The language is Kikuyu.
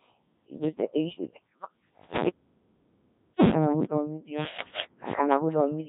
Indo ta mahotaga gũthomithio, kana gũthomithia